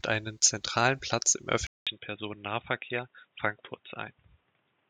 einen zentralen Platz im öffentlichen Personennahverkehr Frankfurts ein.